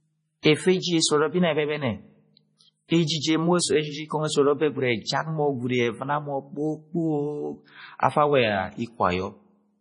efe eji esut-ọdọd be inang ẹbẹbẹnẹ, ejiji emuk ejiji ikọngọ esut-ọdọd be gwud ejak mọ gwud evɨna mọ kpokpok afa awa iku ayọ